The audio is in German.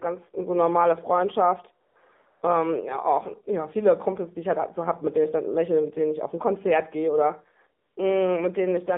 ganz so normale Freundschaft. Ähm, ja, auch ja, viele Kumpels, die ich halt so hab, mit denen ich dann meche, mit denen ich auf ein Konzert gehe oder Mm, mit denen ich dann